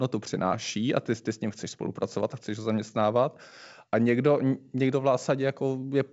hodnotu přináší a ty, ty s ním chceš spolupracovat a chceš ho zaměstnávat. A někdo, někdo v zásadě jako je